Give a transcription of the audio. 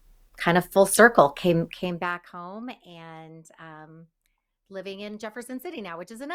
kind of full circle, came came back home and um, living in Jefferson City now, which is